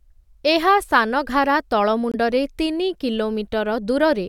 ଏହା ସାନାଘାରା ତଳମୁଣ୍ଡରେ ତିନି କିଲୋମିଟର ଦୂର ରେ